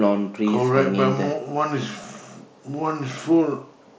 correct but more one is one is four